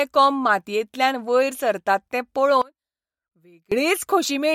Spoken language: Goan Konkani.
कोंब मातयेंतल्यान वयर सरतात ते पळोवन वेगळीच खोशी मेळ्ळी.